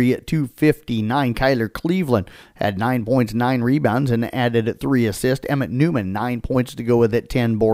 to 59. Kyler Cleveland had nine points, nine rebounds, and added three assists. Emmett Newman, nine points to go with it, 10